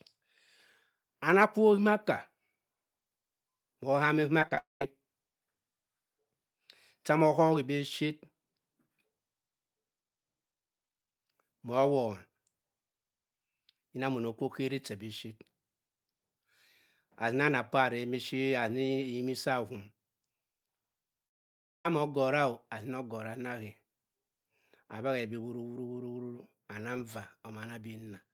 ama akwu ka ahimaka, moh ohama ohimaka phiri cha amo ohoi biphir, mor owam yina mo ono kwo oheri che biphir azini ama paa azeng biphir azini iyini so ahum, aham ogora azini ogora azim ahe amamg ya omama abi nna